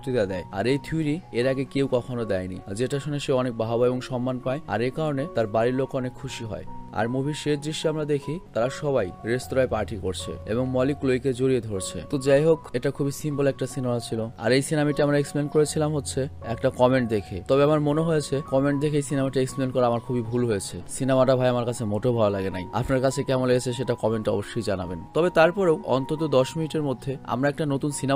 বক্তৃতা দেয় আর এই থিওরি এর আগে কেউ কখনো দেয়নি যেটা শুনে সে অনেক বাহাবা এবং সম্মান পায় আর এ কারণে তার বাড়ির লোক অনেক খুশি হয় আর মুভির শেষ দৃশ্যে আমরা দেখি তারা সবাই রেস্তোরাঁয় পার্টি করছে এবং মলিক ক্লোইকে জড়িয়ে ধরছে তো যাই হোক এটা খুবই সিম্পল একটা সিনেমা ছিল আর এই সিনেমাটি আমরা এক্সপ্লেন করেছিলাম হচ্ছে একটা কমেন্ট দেখে তবে আমার মনে হয়েছে কমেন্ট দেখে এই সিনেমাটা এক্সপ্লেন করা আমার খুবই ভুল হয়েছে সিনেমাটা ভাই আমার কাছে মোটেও ভালো লাগে নাই আপনার কাছে কেমন লেগেছে সেটা কমেন্টে অবশ্যই জানাবেন তবে তারপরেও অন্তত দশ মিনিটের মধ্যে আমরা একটা নতুন সিনেমা